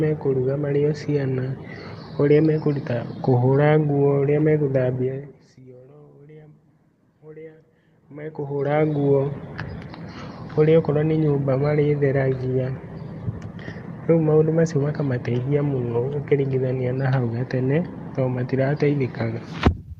mekũruga marĩ o ciana ũrĩa mekũhũra nguo ũrĩa megũthambia cioro, na ũrĩa mekũhũra nguo ũrĩa okorwo nĩ nyũmba marĩ theragia, rĩu maũndũ macio makamateithia mũno ũkĩringithania na hau gatene tondũ matirateithĩkaga.